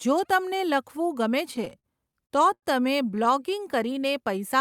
જો તમને લખવું ગમે છે, તો તમે બ્લોગિંગ કરીને પૈસા